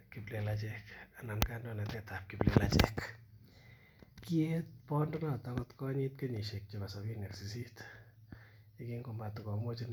kiplelachek anan kandoinatet tab kiplelachek kiet boondenaro atkoit kenyisiek sabini ak sisit, imuch ine